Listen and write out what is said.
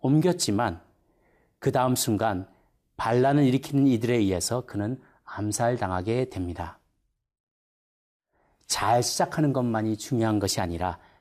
옮겼지만 그 다음 순간 반란을 일으키는 이들에 의해서 그는 암살당하게 됩니다. 잘 시작하는 것만이 중요한 것이 아니라